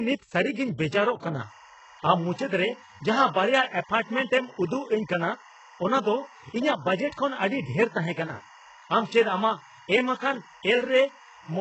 ᱱᱤᱛ ᱥᱟᱹᱨᱤᱜᱤᱧ ᱵᱮᱡᱟᱨᱚᱜ ᱠᱟᱱᱟ ᱾ᱟᱢ ᱢᱩᱪᱟᱹᱫ ᱨᱮ ᱡᱟᱦᱟᱸ ᱵᱟᱨᱭᱟ ᱮᱹᱯᱟᱨᱴᱢᱮᱱᱴ ᱮᱢ ᱩᱫᱩᱜ ᱟᱹᱧ ᱠᱟᱱᱟ ᱚᱱᱟ ᱫᱚ ᱤᱧᱟᱹᱜ ᱵᱟᱡᱮᱴ ᱠᱷᱚᱱ ᱟᱹᱰᱤ ᱰᱷᱮᱨ ᱛᱟᱦᱮᱸ ᱠᱟᱱᱟ ᱾ᱟᱢ ᱪᱮᱫ ᱟᱢᱟᱜ ᱮᱢ ᱟᱠᱟᱱ ᱮᱞ ᱨᱮ